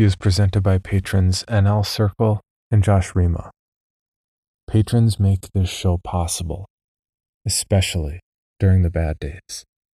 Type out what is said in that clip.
is presented by patrons NL Circle and Josh Rima. Patrons make this show possible, especially during the bad days.